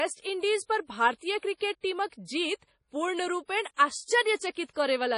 West Indies पर भारतीय cricket टीमक जीत पूर्णरूपेण आश्चर्यचकित करयवला